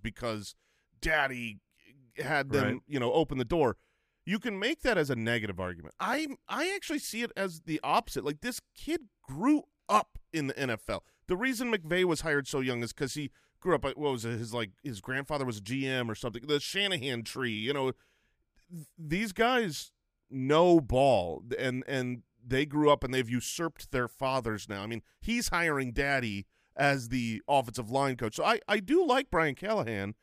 because daddy had them, right. you know, open the door. You can make that as a negative argument. I I actually see it as the opposite. Like this kid grew in the NFL. The reason McVay was hired so young is because he grew up. Uh, what was it? His like his grandfather was a GM or something. The Shanahan tree. You know, th these guys know ball, and and they grew up and they've usurped their fathers now. I mean, he's hiring Daddy as the offensive line coach. So I I do like Brian Callahan,